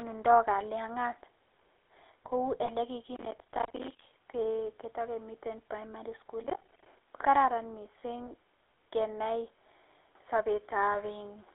kaliangat kou elekikinetita bik kotokemite primary school ii kokararan misink kenai sobetab ii,